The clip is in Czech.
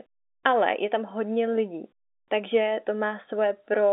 ale je tam hodně lidí, takže to má svoje pro